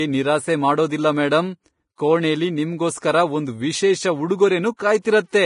ನಿರಾಸೆ ಮಾಡೋದಿಲ್ಲ, ಮೇಡಂ. ಕೋಣೆಲಿ ನಿಮ್ಗೋಸ್ಕರ ಒಂದ್ ವಿಶೇಷ ಉಡುಗೊರೆನೂ ಕಾಯ್ತಿರತ್ತೆ,